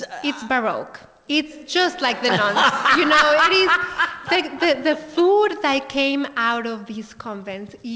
Uh, it's Baroque. It's just like the nuns. you know, it is the, the, the food that came out of these convents